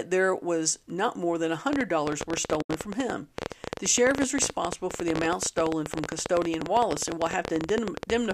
that there was not more than $100 worth stolen from him. The sheriff is responsible for the amount stolen from custodian Wallace and will have to indemnify